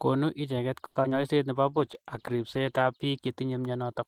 Konuu ichegeet konyoiseet nepo puch ak ripseet ap piik chetinyo myonoton